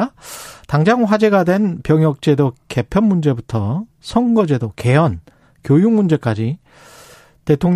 당장 화제가 된 병역제도 개편 문제부터 선거제도 개헌, 교육 문제까지